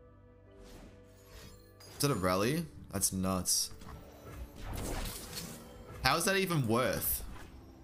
is that a rally? That's nuts. How is that even worth?